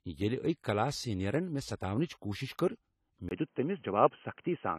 ییلِہ أکۍ کلاس سینیرن مےٚ ستاونٕچ کوشش کٔر مےٚ دِیُت تٔمس جواب سختی سان۔